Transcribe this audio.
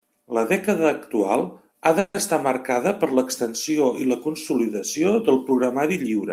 La dècada actual ha d'estar marcada per l'extensió i la consolidació del programari lliure.